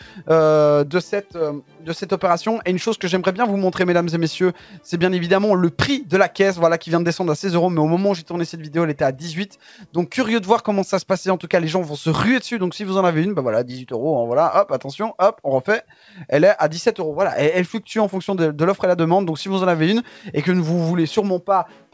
de cette de cette opération. Et une chose que j'aimerais bien vous montrer, mesdames et messieurs, c'est bien évidemment le prix de la caisse, voilà, qui vient de descendre à 16 euros. Mais au moment où j'ai tourné cette vidéo, elle était à 18. Donc curieux de voir comment ça se passait. En tout cas, les gens vont se ruer dessus. Donc si vous en avez une, bah voilà, 18 euros, hein, voilà, hop, attention, hop, on refait. Elle est à 17 euros, voilà. Et elle fluctue en fonction de, l'offre et la demande. Donc si vous en avez une et que vous voulez sûrement pas,